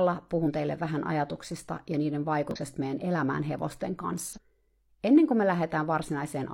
puhun teille vähän ajatuksista ja niiden vaikutuksesta meidän elämään hevosten kanssa. Ennen kuin me lähdetään varsinaiseen